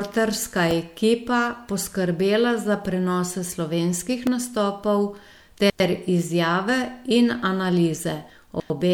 reporterska ekipa poskrbela za prenose slovenskih nastopov ter izjave in analize,